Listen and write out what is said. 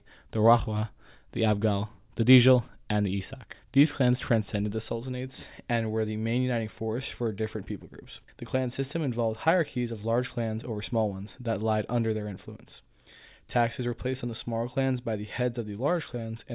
the Rahwa, the Abgal, the Dijal, and the Isak. These clans transcended the sultanates and were the main uniting force for different people groups. The clan system involved hierarchies of large clans over small ones that lied under their influence. Taxes were placed on the smaller clans by the heads of the large clans, and